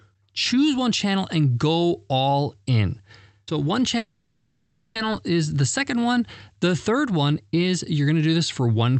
Choose one channel and go all in. So, one channel is the second one. The third one is you're going to do this for one